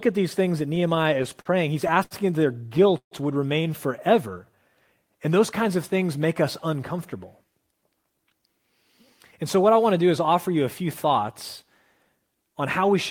at these things that Nehemiah is praying. He's asking that their guilt would remain forever. And those kinds of things make us uncomfortable. And so, what I want to do is offer you a few thoughts on how we